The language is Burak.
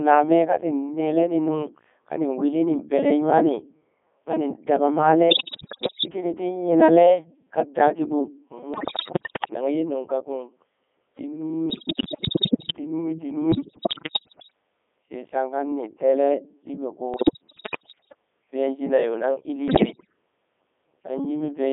na mee, ka tin nele nung kani wili nin bere nyanii ɓanin daba maleee shi kinii ti nyina lee kaa da kiɓoo mwa nanghe ye nungkakung ti nungni ti nunghi ti nunghi ti nunghi shee shanka nii telee liɓee koo vee shina yoo. nan iliyeee nan yemee vee